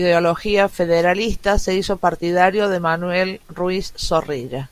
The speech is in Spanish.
ideología federalista, se hizo partidario de Manuel Ruiz Zorrilla.